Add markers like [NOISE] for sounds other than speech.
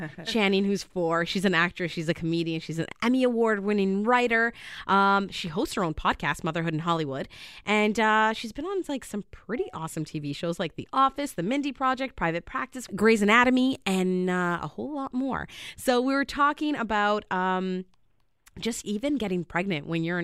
[LAUGHS] Channing, who's four. She's an actress, she's a comedian, she's an Emmy Award winning writer. Um, she hosts her own podcast, Motherhood in Hollywood. And uh, she's been on like some pretty awesome TV shows like The Office, The Mindy Project, Private Practice, Grey's Anatomy, and uh, a whole lot more. So we were talking about. Um, just even getting pregnant when you're in